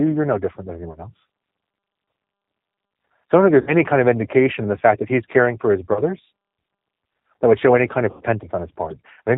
you're no different than anyone else. So I don't think any kind of indication in the fact that he's caring for his brothers that would show any kind of repentance on his part. I think